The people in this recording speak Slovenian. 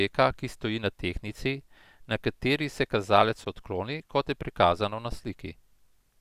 človeka, ki stoji na tehtnici, na kateri se kazalec odkloni, kot je prikazano na sliki?